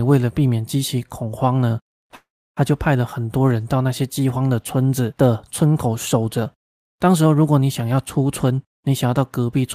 为了避免激起恐慌呢。他就派了很多人到那些饥荒的村子的村口守着。当时候，如果你想要出村，你想要到隔壁村